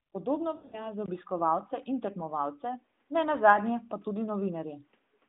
Podobno velja za obiskovalce in tekmovalce, nenazadnje pa tudi novinarje.